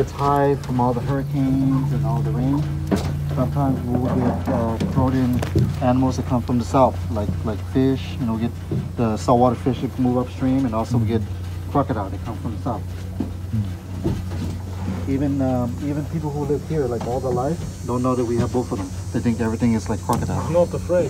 gets high from all the hurricanes and all the rain, sometimes we'll get uh, in animals that come from the south, like like fish. You know, we get the saltwater fish that move upstream, and also we hmm. get crocodile that come from the south even um, even people who live here like all their life don't know that we have both of them. They think everything is like crocodile. I'm not afraid.